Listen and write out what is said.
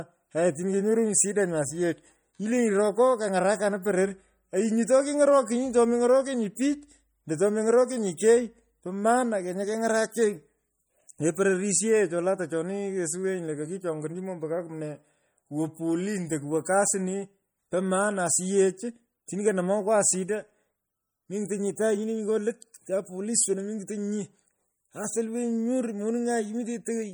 aya otino kenyorunyi shida nyo asiyech ilenyi roko keng’arakanin poror ayi nyu ate kiny’orokinyi tomeny’orokenyi nye pich ando tomeny’oroknye kei. Po maana kanya keny’arak kei. Le pororis yee cho lata choni kesuwenyi lo kokichongonchi mombo kaa kumnee kuwa poly ando kuwo kasi nee. po maana asiyech otini nomokwaa shida. Menyitenyi nyee tagh nyile nyi nyo lot chan polis wono meny’tenyinye. aa solwe nyu nyoru moning’ai kimitenyi toghoi